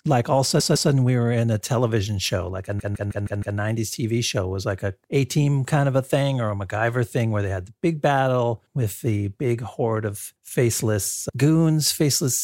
like all of a sudden we were in a television show, like a 90s TV show it was like a A team kind of a thing or a MacGyver thing where they had the big battle with the big horde of faceless goons, faceless